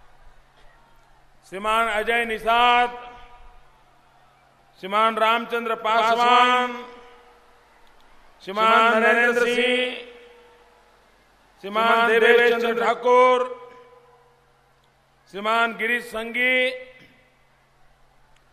Shriman Ajay Nishad Shriman Ramchandra Paswan Shriman Narendra Singh Shriman Devesh Chandra Thakur Shriman Girish Sanghi